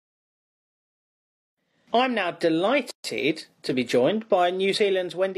I'm now delighted to be joined by New Zealand's Wendy